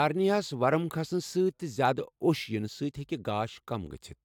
کارنیہَس ورم کھسنہٕ سۭتۍ تہٕ زیادٕ اوٚش یِنہٕ سۭتۍ ہیکہِ گاش کم گٔژھتھ